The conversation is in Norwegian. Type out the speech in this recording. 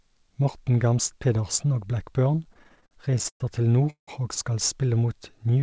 Morten Gamst Pedersen og Blackburn reiser til nord og skal spille mot